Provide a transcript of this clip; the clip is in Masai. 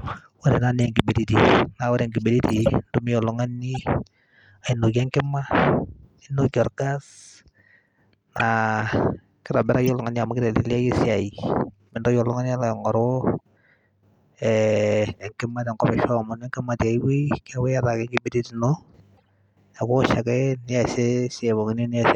ore ena naa enkibiriti, ore enkibiriti naa keitumia oltung'ani ainokie enkima neinokie orgas naa keitobiraki oltung'ani amu keiteleleki esiai. mintoki oltung'ani alo aing'oru enkima tiai wueji neaku iata ake enkibiriti ino neaku iosh ake niasie esiai pookin niyieu